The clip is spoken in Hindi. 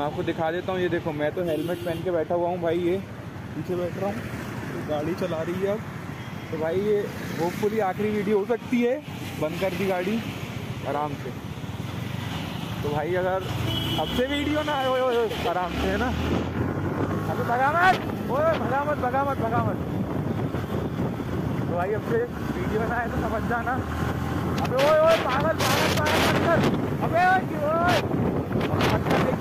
आपको दिखा देता हूँ ये देखो मैं तो हेलमेट पहन के बैठा हुआ हूँ भाई ये पीछे बैठ रहा हूँ तो गाड़ी चला रही है अब तो भाई ये होपफुली आखिरी वीडियो हो सकती है बंद कर दी गाड़ी आराम से तो भाई अगर अब से वीडियो ना आए हो आराम से है ना अभी लगा ओए भगा मत भगा मत भगा मत तो भाई अब से वीडियो बनाए तो समझ जाना अबे ओए ओए पागल पागल पागल मत अबे ओए ओए से